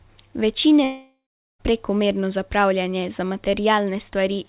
Večine prekomerno zapravljanje za materialne stvari